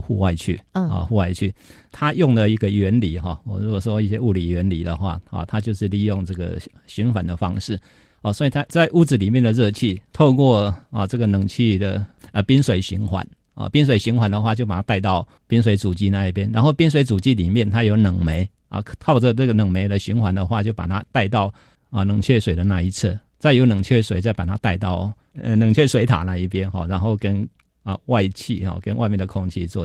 户外去。嗯啊，户外去，它用的一个原理哈，我如果说一些物理原理的话啊，它就是利用这个循环的方式。哦，所以它在屋子里面的热气，透过啊这个冷气的呃冰水循环。啊，冰水循环的话，就把它带到冰水主机那一边，然后冰水主机里面它有冷媒啊，靠着这个冷媒的循环的话，就把它带到啊冷却水的那一侧，再有冷却水再把它带到呃冷却水塔那一边哈，然后跟啊外气哈跟外面的空气做